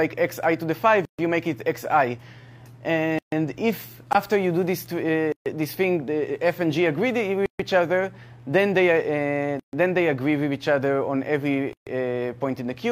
like xi to the five, you make it xi, and if after you do this to, uh, this thing, the f and g agree with each other, then they uh, then they agree with each other on every uh, point in the